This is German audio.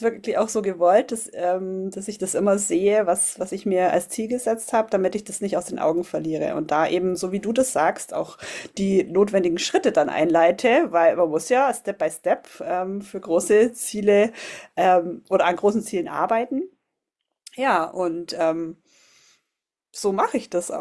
wirklich auch so gewollt, dass, ähm, dass ich das immer sehe, was, was ich mir als Ziel gesetzt habe, damit ich das nicht aus den Augen verliere. Und da eben, so wie du das sagst, auch die notwendigen Schritte dann einleite, weil man muss ja Step by Step ähm, für große Ziele ähm, oder an großen Zielen arbeiten. Ja, und ähm, so mache ich das